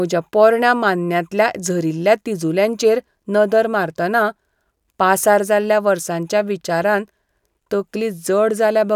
म्हज्या पोरण्या मान्न्यांतल्या झरील्ल्या तिजुल्यांचेर नदर मारतना, पासार जाल्ल्या वर्सांच्या विचारान तकली जड जाल्ल्याबगर